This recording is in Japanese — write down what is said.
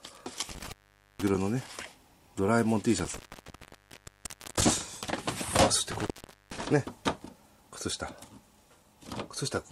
のねドラえもん T シあそしてね靴下。靴下、